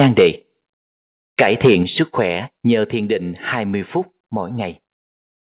nhan đề Cải thiện sức khỏe nhờ thiền định 20 phút mỗi ngày.